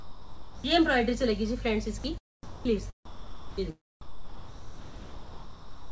देखिए ये एम्ब्रॉयडरी चलेगी जी फ्रेंड्स इसकी स्लीव्स पे